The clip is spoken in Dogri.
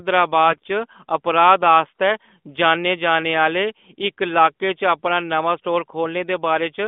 हैदराबाद च अपराध आस्तै जान्ने जाने आह्‌ले इक लाके च अपना नमां स्टोर खोह्‌लने दे बारे च